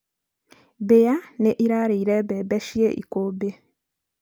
mbĩa nĩ irarĩire mbembe ci ikũmbĩ